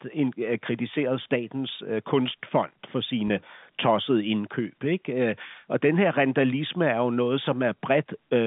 in, øh, kritiserede statens øh, kunstfond for sine tossede indkøb. Ikke? Øh, og den her rendalisme er jo noget, som er bredt øh,